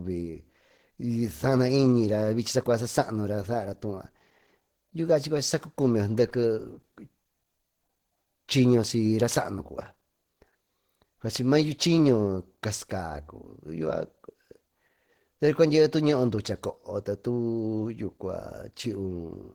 cubi y saana iñira vichi saacua sasaanura saaratuu yuca yuú cachi sucuenda sa cacumiyo seeneke chiño siy rasaanu cuvi yucua mayuvi chiño casica cuvi deeri cunandye tuñdo ducha coote tu chivuú